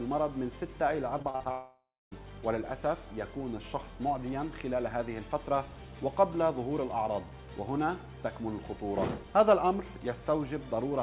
المرض من 6 إلى 14 وللأسف يكون الشخص معديا خلال هذه الفترة وقبل ظهور الأعراض وهنا تكمن الخطورة هذا الأمر يستوجب ضرورة